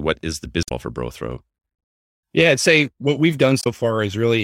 what is the business for BroThrow? Yeah, I'd say what we've done so far is really